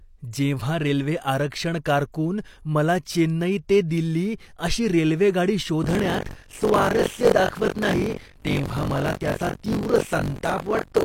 जेव्हा रेल्वे आरक्षण कारकून मला चेन्नई ते दिल्ली अशी रेल्वेगाडी शोधण्यात स्वारस्य दाखवत नाही, तेव्हा मला त्याचा तीव्र संताप वाटतो.